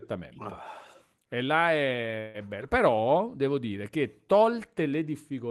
perfettamente. Ah. E là è bello. Però devo dire che tolte le